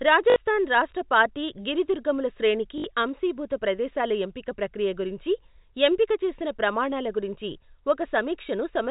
రాజస్థాన్ రాష్ట్ర పార్టీ గిరిదుర్గముల శ్రేణికి అంశీభూత ప్రదేశాల ఎంపిక ప్రక్రియ గురించి, ఎంపిక చేసిన ప్రమాణాల గురించి ఒక సమీక్షను